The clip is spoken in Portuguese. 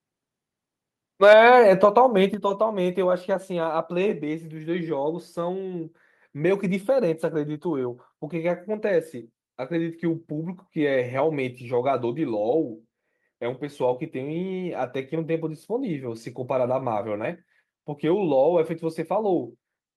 É, é totalmente, totalmente. Eu acho que assim, a, a player base dos dois jogos são meio que diferentes, acredito eu. Porque o que acontece? Acredito que o público que é realmente jogador de LoL é um pessoal que tem até que um tempo disponível, se comparado à Marvel, né? Porque o LoL é feito você falou